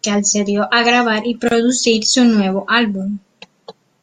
que accedió a grabar y producir su nuevo álbum.